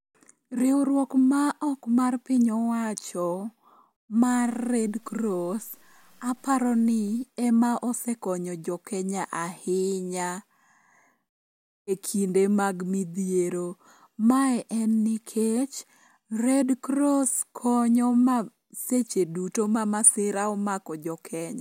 Riwruok maok ma piny owacho mar red cross aparo ni ema osekonyo jo Kenya ahinya e kinde mag midhiero. Mae en nikech red cross konyo seche duto ma masira omako jokenya